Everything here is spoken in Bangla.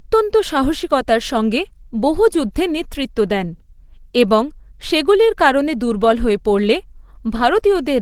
অত্যন্ত সাহসিকতার সঙ্গে বহু যুদ্ধে নেতৃত্ব দেন এবং সেগুলির কারণে দুর্বল হয়ে পড়লে, ভারতীয়দের